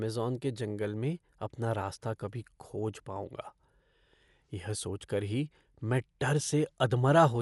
Amazon के जंगल में अपना रास्ता कभी खोज पाऊँगा। यह सोच कर ही मैं डर से अधमरा हो